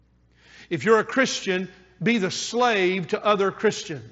If you're a Christian, be the slave to other Christians.